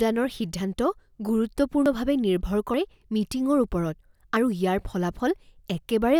অনুদানৰ সিদ্ধান্ত গুৰুত্বপূৰ্ণভাৱে নিৰ্ভৰ কৰে মিটিঙৰ ওপৰত আৰু ইয়াৰ ফলাফল একেবাৰে